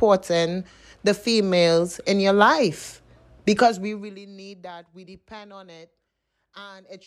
supporting the females in your life because we really need that. We depend on it and it